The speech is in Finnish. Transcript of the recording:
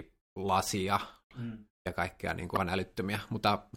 lasia mm. ja kaikkea niin kuin aivan älyttömiä. Mutta